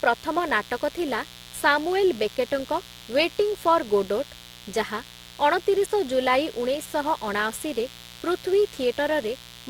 ପ୍ରଥମ ନାଟକ ଥିଲା ସାମୁଏଲ୍ ବେକେଟ୍ ଙ୍କ ୱେଟିଂ ଫର୍ ଗୋଡୋଟ୍, ଯାହା ଅଣତିରିଶ ଜୁଲାଇ ଉଣେଇଶଶହ ଅଣାଅଶୀ ରେ ପୃଥ୍ୱୀ ଥିଏଟରରେ